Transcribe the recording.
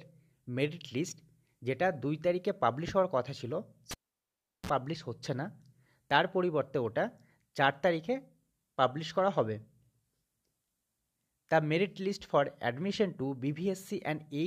merit list যেটা দুই তারিখে পাবলিশ হওয়ার কথা ছিল পাবলিশ হচ্ছে না তার পরিবর্তে ওটা চার তারিখে পাবলিশ করা হবে the merit list for admission to BVSc and